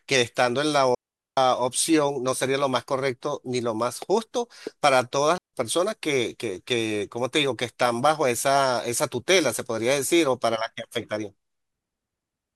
que estando en la otra opción no sería lo más correcto ni lo más justo para todas personas que, que, que, ¿cómo te digo?, que están bajo esa, esa tutela, se podría decir, o para las que afectaría.